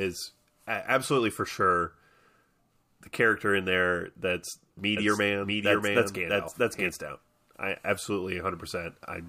is absolutely for sure the character in there that's Meteor Man. That's that's Gandalf, hands down. I absolutely 100%. I'm